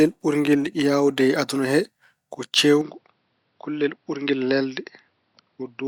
ɓurngel haawde e aduna he ko ceewngu. Kullel ɓurngel leelde ko